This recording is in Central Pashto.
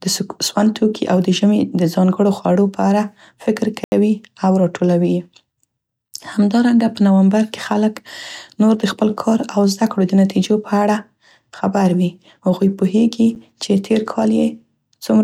د سون توکي او د ژمي د ځانګړو خوړو په اړه فکر کوي او راټولي یې. همدارنګه په نوامبر کې خلک نور د خپل کار او زده کړو د نتیجو په اړه خبر وي، هغوی پوهیږي چې تیر کال یې څومره